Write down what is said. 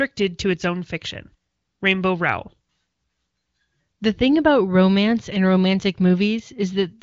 restricted to its own fiction. Rainbow Rowell. The thing about romance and romantic movies is that